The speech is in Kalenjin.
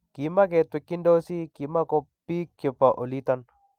Kimakitwekyindosi inei, kimako piiik chebo oliton